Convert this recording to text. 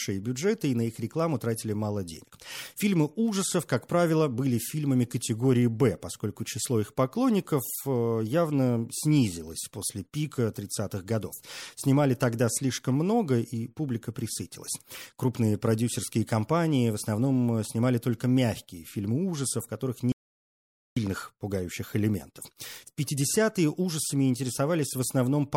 бюджеты, и на их рекламу тратили мало денег. Фильмы ужасов, как правило, были фильмами категории Б, поскольку число их поклонников э, явно снизилось после пика 30-х годов. Снимали тогда слишком много, и публика присытилась. Крупные продюсерские компании в основном э, снимали только мягкие фильмы ужасов, в которых не сильных пугающих элементов. В 50-е ужасы живописцами интересовались в основном